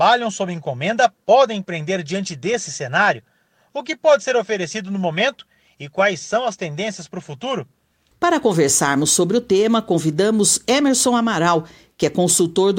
trabalham sob encomenda podem empreender diante desse cenário? o que pode ser oferecido no momento e quais são as tendências para o futuro? Para conversarmos sobre o tema, convidamos Emerson Amaral, que é consultor do